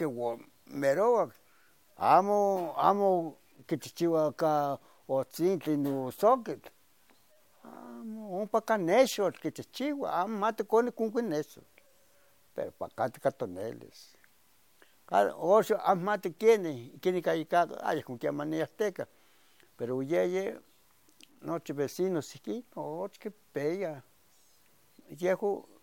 uan merouac, amo, amo quichihchiua can ohtzintli non soquit amo, ompa cah nexotl quichihchiuah, amo mati cunih conqui nexotl pero pacatca toneles. Cada ox amo mati quenih, quenih yeh icah hay acmo queman niyahtica pero oyeye nochi vecinos ihquih, nochi quipeyah yeh o